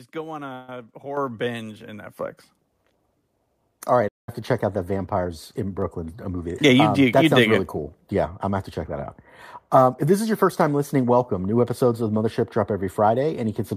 just go on a horror binge in Netflix. All right, have to check out the Vampires in Brooklyn a movie. Yeah, you um, dig. That you sounds dig really it. cool. Yeah, I'm gonna have to check that out. Um, if this is your first time listening, welcome. New episodes of Mothership drop every Friday, and you can